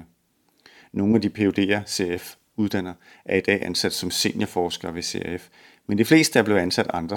Nogle af de PUD'er, CRF uddanner, er i dag ansat som seniorforskere ved CRF, men de fleste er blevet ansat andre